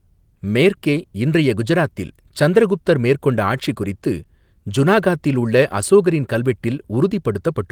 மேற்கே, இன்றைய குஜராத்தில் சந்திரகுப்தர் மேற்கொண்ட ஆட்சி குறித்து ஜுனாகாத்தில் உள்ள அசோகரின் கல்வெட்டில் உறுதிப்படுத்தப்பட்டுள்ளது.